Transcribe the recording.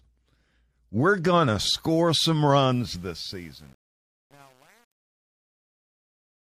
we're going to score some runs this season. Now, last year, the Braves finished second